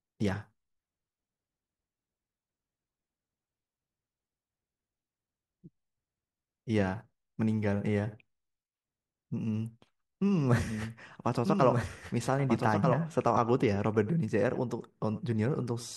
Iya, iya. Meninggal, iya. Mm-mm. Hmm. Pak Cocok kalau misalnya ditanya, setahu aku tuh ya Robert Downey Jr. untuk un- junior untuk